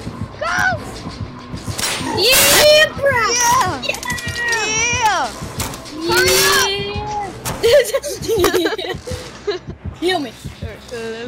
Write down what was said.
Go. Yeah, bro. Yeah. Yeah. Yeah. yeah. yeah. Heal me.